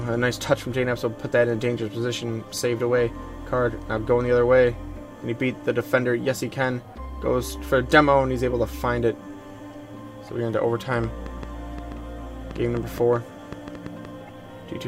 A nice touch from JNAP, will put that in a dangerous position. Saved away. Card now going the other way. Can he beat the defender? Yes, he can. Goes for a demo and he's able to find it. So we're into overtime. Game number 4. G2's